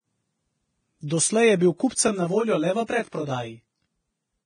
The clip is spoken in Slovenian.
Doslej je bil kupcem na voljo le v predprodaji.